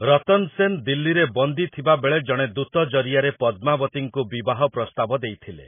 ରତନ୍ ସେନ୍ ଦିଲ୍ଲୀରେ ବନ୍ଦୀ ଥିବା ବେଳେ ଜଣେ ଦୂତ ଜରିଆରେ ପଦ୍ମାବତୀଙ୍କୁ ବିବାହ ପ୍ରସ୍ତାବ ଦେଇଥିଲେ ।